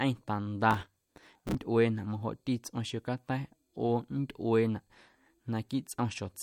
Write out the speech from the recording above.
tanda nntyꞌueenaꞌ majoꞌti tsꞌom xiocata̱a̱ oo nntyꞌueenaꞌ naquiiꞌ tsꞌom xjotsꞌa